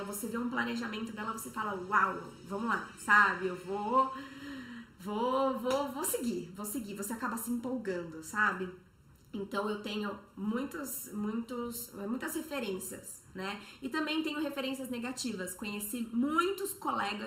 você vê um planejamento dela, você fala, uau, vamos lá, sabe? Eu vou, vou, vou, vou seguir, vou seguir. Você acaba se empolgando, sabe? Então eu tenho muitos, muitos, muitas referências, né? E também tenho referências negativas. Conheci muitos colegas